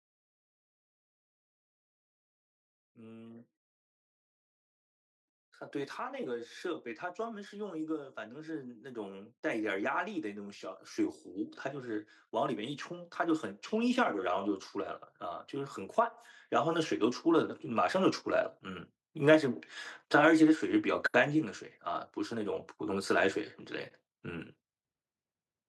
嗯，他对他那个设备，他专门是用一个，反正是那种带一点压力的那种小水壶，它就是往里面一冲，它就很冲一下就，然后就出来了啊，就是很快，然后那水都出来了，马上就出来了。嗯，应该是它，而且这水是比较干净的水啊，不是那种普通的自来水什么之类的。嗯，